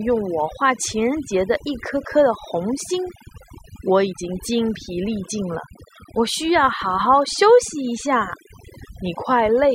用我画情人节的一颗颗的红心。我已经精疲力尽了，我需要好好休息一下。你快累